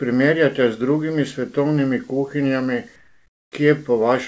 primerjate z drugimi svetovnimi kuhinjami, kje, po vašem,